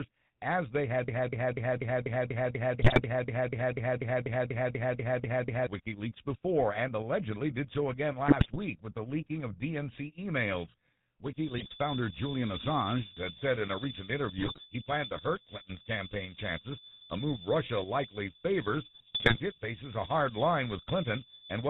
as they had WikiLeaks before and allegedly did so again last week with the leaking of DNC emails. WikiLeaks founder Julian Assange had said in a recent interview he planned to hurt Clinton's campaign chances, a move Russia likely favors since it faces a hard line with Clinton and what